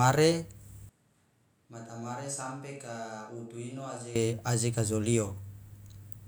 matamare matamare sampe ka wutu ino aje kajo lio